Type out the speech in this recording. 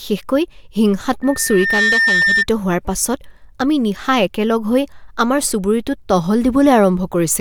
বিশেষকৈ হিংসাত্মক চুৰি কাণ্ড সংঘটিত হোৱাৰ পাছত আমি নিশা একেলগ হৈ আমাৰ চুবুৰীটোত টহল দিবলৈ আৰম্ভ কৰিছিলোঁ।